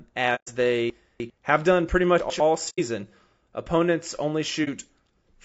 as they have done pretty much all season. Opponents only shoot